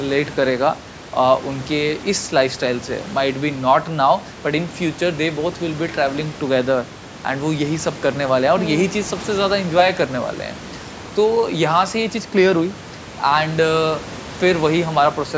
Relate करेगा उनके इस लाइफ स्टाइल से might be not now but in future they both will be travelling together and वो यही सब करने वाले हैं और यही हम्म। चीज़ सबसे ज़्यादा इंजॉय करने वाले हैं तो यहाँ से ये चीज़ क्लियर हुई एंड uh, फिर वही हमारा प्रोसेस